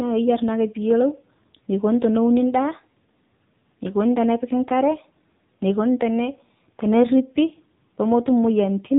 naa eyaari naake pii eiyeloo neikoni tene uun ndaa, neikooni tene piiki nkaare, neikooni tene tene ripii pee motuum moyianitin,